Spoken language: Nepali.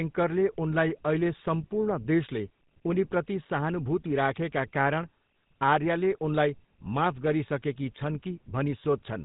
एङ्करले उनलाई अहिले सम्पूर्ण देशले उनीप्रति सहानुभूति राखेका कारण आर्याले उनलाई माफ गरिसकेकी छन् कि भनी सोध्छन्।